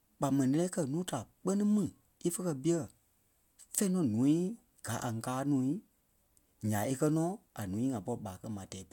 ɓa mɛni lɛ́lɛɛ kɛ́ núu da kpɛni mi ífe kɛ́ ɓɛyɛɛ fɛ̃ɛ nɔ ǹúui gáa a kâai núui nya é kɛ́ nɔ́ a núui ŋá pɔri ɓâa kɛ́ ma tɛɛ